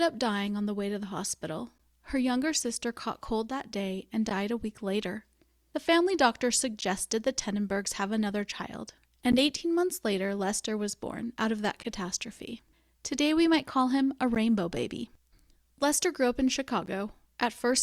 up dying on the way to the hospital. Her younger sister caught cold that day and died a week later. The family doctor suggested the Tenenbergs have another child, and 18 months later, Lester was born out of that catastrophe. Today, we might call him a rainbow baby. Lester grew up in Chicago, at first